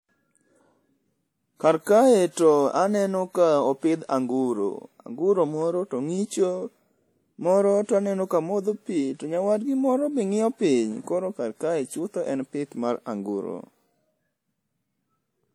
Kar kae to aneno ka opidh anguro. Anguro moro to ngicho, moro to aneno ka modho pii to nyawadgi moro be nginyo piny koro kar kae chutho en pith mar anguro